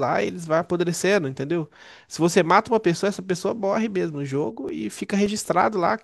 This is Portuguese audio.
lá, e eles vão apodrecendo, entendeu? Se você mata uma pessoa, essa pessoa morre mesmo no jogo e fica registrado lá que